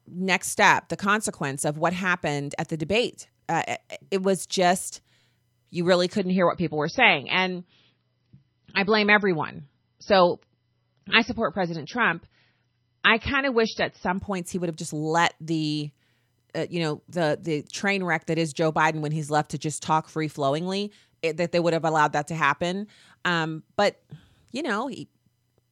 next step, the consequence of what happened at the debate. Uh, uh it was just you really couldn't hear what people were saying, and I blame everyone. So I support President Trump, I kind of wished at some points he would have just let the uh, you know the the train wreck that is Joe Biden when he's left to just talk free flowingly that they would have allowed that to happen. Um, but you know, he,